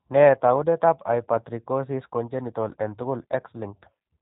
Nee taakunetaab Hypertrichosis congenital en tugul X linked?